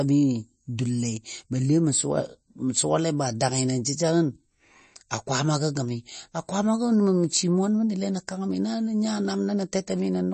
mi dullei balle mə suwale mə a dangɨ nən jəjalən a kwamgɔ gəmi. A kwaamagɔ nəmə mə shi mwan məndile nən kang mi na nən nya nam nano tɛtɛmi nən